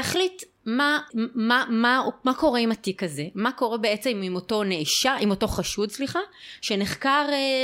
ולהחליט מה, מה, מה, מה קורה עם התיק הזה, מה קורה בעצם עם אותו נאשר, עם אותו חשוד סליחה, שנחקר אה,